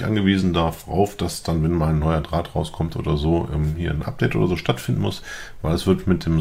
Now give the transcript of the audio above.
angewiesen darauf, dass dann, wenn mal ein neuer Draht rauskommt oder so, ähm, hier ein Update oder so stattfinden muss, weil es wird mit dem